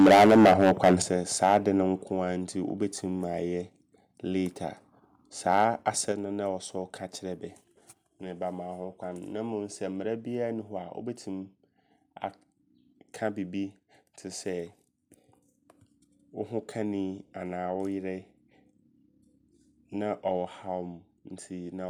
mmara no ma ho kwane sɛ saa ade no nkoaa nti wobɛtim ayɛ late a. Saa asɛm no ne ɛwɔ sɛ woka kyerɛ bɛ. Ne bɛama wɔ ho kwane. Ne mmom sɛ mmara biaa nni hɔ a wobɛtim aka bibi tesɛ, wo hokani anaa wo yere na ɔwɔ haw mu. Nti na